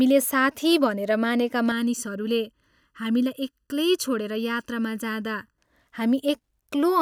हामीले साथी भनेर मानेका मानिसहरूले हामीलाई एक्लै छोडेर यात्रामा जाँदा हामी एक्लो